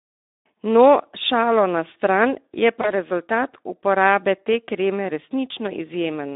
No, šalo na stran, je pa rezultat uporabe te kreme resnično izjemen!